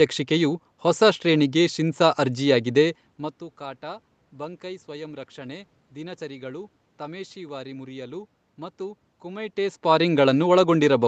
ಪ್ರಾತ್ಯಕ್ಷಿಕೆಯು ಹೊಸ ಶ್ರೇಣಿಗೆ ಶಿನ್ಸಾ ಅರ್ಜಿಯಾಗಿದೆ ಮತ್ತು ಕಾಟಾ, ಬಂಕೈ, ಸ್ವಯಂ ರಕ್ಷಣೆ, ದಿನಚರಿಗಳು, ತಮೇಶಿವಾರಿ ಮುರಿಯಲು, ಮತ್ತು ಕುಮೈಟೆ ಸ್ಪಾರಿಂಗ್ ಗಳನ್ನು ಒಳಗೊಂಡಿರಬಹುದು.